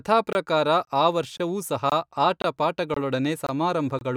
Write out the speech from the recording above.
ಯಥಾಪ್ರಕಾರ ಆ ವರ್ಷವೂ ಸಹಾ ಆಟಪಾಟಗಳೊಡನೆ ಸಮಾರಂಭಗಳು